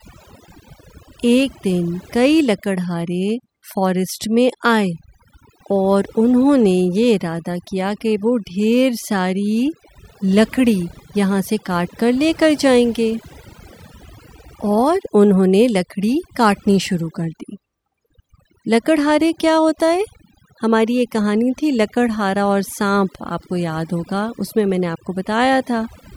ایک دن کئی لکڑہارے فارسٹ میں آئے اور انہوں نے یہ ارادہ کیا کہ وہ ڈھیر ساری لکڑی یہاں سے کاٹ کر لے کر جائیں گے اور انہوں نے لکڑی کاٹنی شروع کر دی لکڑہارے کیا ہوتا ہے ہماری یہ کہانی تھی لکڑ ہارا اور سانپ آپ کو یاد ہوگا اس میں میں نے آپ کو بتایا تھا